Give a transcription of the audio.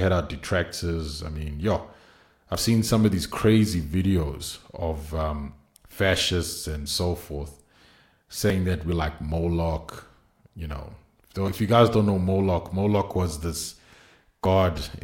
had our detractors. I mean, yo, I've seen some of these crazy videos of um, fascists and so forth saying that we're like Moloch, you know. If you guys don't know Moloch, Moloch was this God